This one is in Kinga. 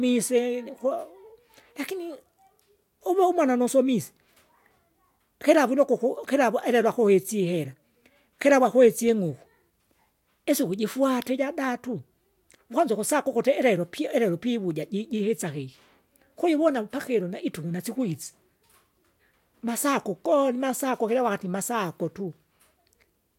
usomise kuau lakini, uvu umwana nusomisye, kilavu nukuku kilavu iliva akuhisi ihera, kilau akuisi ing'uku, isuku jifwate ijadatu, ukwanza ukusaka ukuti elelo pya elelo pivuja ji- jihisakeki, kwahiyo uwona upakilo naituku nasikwisa, masaku kuko masako kila wakati masako tu.